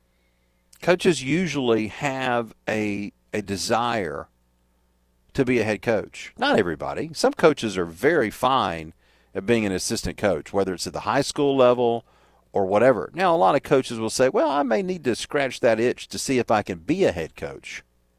coaches usually have a a desire to be a head coach. Not everybody. Some coaches are very fine at being an assistant coach, whether it's at the high school level or whatever. Now, a lot of coaches will say, "Well, I may need to scratch that itch to see if I can be a head coach."